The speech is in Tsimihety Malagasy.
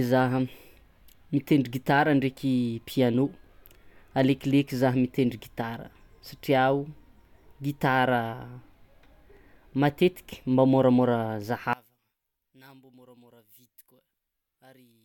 zah mitendry gitara ndreky piano alekoleky zah mitendry gitara satria o gitara maztetiky mba môramôra zahavana na mba môramôra vidy koa ary